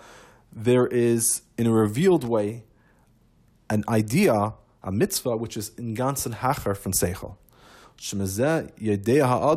there is, in a revealed way, an idea, a mitzvah, which is in ganzen hacher from seichel.